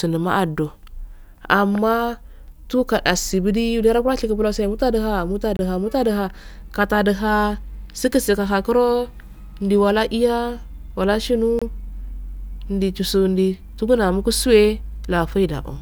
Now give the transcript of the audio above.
dusubndu maadu amma tukadsibudii yorogwashego bulansingado ha ungadduha silau sidu hado ha guro ndo waleiyaa washiboo ndujusu ndi gugu da musundis tuguda mugsuwee lafodao.